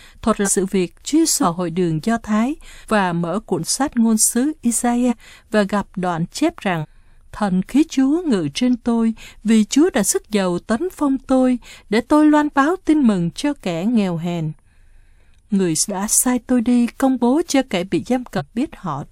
thuật sự việc Chúa Giêsu vào hội đường Do Thái và mở cuốn sách ngôn sứ Isaiah và gặp đoạn chép rằng Thần khí Chúa ngự trên tôi vì Chúa đã sức dầu tấn phong tôi để tôi loan báo tin mừng cho kẻ nghèo hèn người đã sai tôi đi công bố cho kẻ bị giam cầm biết họ